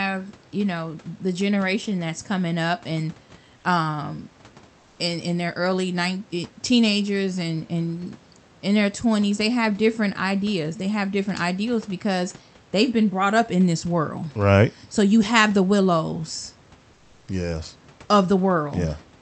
have, you know, the generation that's coming up and um in in their early nine, eh, teenagers and and in their 20s, they have different ideas. They have different ideals because they've been brought up in this world. Right. So you have the willows. Yes. Of the world. Yeah.